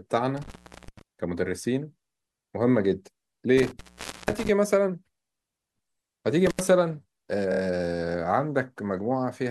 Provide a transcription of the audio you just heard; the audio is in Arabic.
بتاعنا كمدرسين مهمه جدا ليه مثلا هتيجي مثلا آه، عندك مجموعه